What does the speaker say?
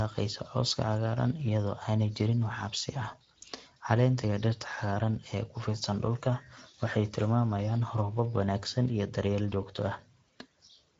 daaqayso cawska cagaaran iyadoo aanay jirin wax cabsi ah. Caleenta iyo dhirta cagaaran ee ku fidsan dhulka waxay tilmaamayaan roobab wanaagsan iyo daryeel joogto ah